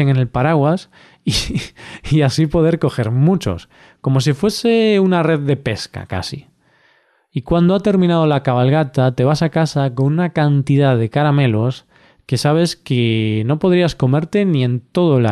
en el paraguas y, así poder coger muchos, como si fuese una red de pesca casi. Y cuando ha terminado la cabalgata, te vas a casa con una cantidad de caramelos que sabes que no podrías comerte ni en todo el